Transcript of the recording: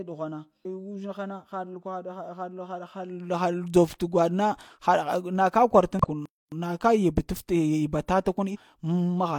ɗughwana uzhinha na hal dzov t’ gwaɗ na haɗ-haɗ na ka kwarataŋ kun na ka yəbkəft yəba tafa kun mahghan mahaŋe